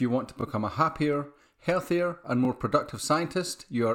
you want to become a happier, healthier, and more productive scientist, you are